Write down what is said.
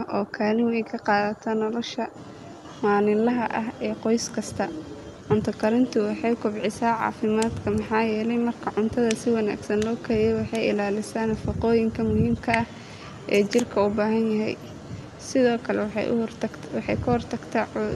oo kaalin weyn ka qaadata nolosha maalinlaha ah ee qoys kasta. Cunto karintu waxay kobcisaa caafimaadka maxaa yeelay marka cuntada si wanaagsan loo kariyo waxay ilaalisaa nafaqooyinka muhiimka ah ee jirka u baahan yahay. Sidoo kale waxay ka hortagtaa